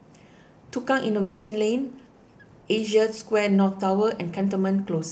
Tukang Innovation Lane Asia Square North Tower and Cantonment Close